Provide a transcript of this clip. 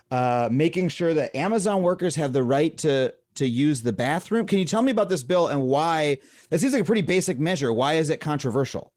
uh, making sure that Amazon workers have the right to to use the bathroom. Can you tell me about this bill and why? That seems like a pretty basic measure. Why is it controversial?